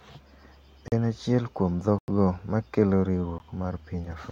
En achiel kuom dhokgo ma kelo riwruok mar piny